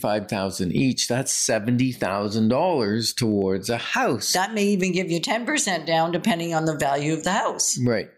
35,000 each. That's $70,000 towards a house. That may even give you 10% down depending on the value of the house. Right.